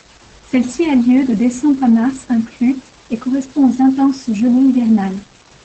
Celle-ci a lieu de décembre à mars inclus et correspond aux intenses gelées hivernales.